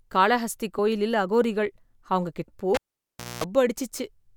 காளகஸ்தி கோயிலில் அகோரிகள் அவங்க கிட்ட போகும் கப் அடிச்சுச்சு.